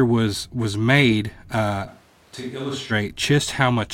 was was made uh, to illustrate just how much